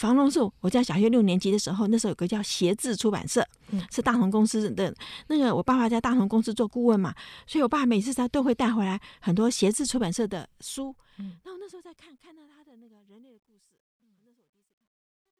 房龙是我在小学六年级的时候。那时候有个叫协字出版社，是大红公司的那个，我爸爸在大红公司做顾问嘛，所以我爸每次他都会带回来很多协字出版社的书。嗯，那我那时候在看，看到他的那个人类的故事，嗯，那是我第一次看，但是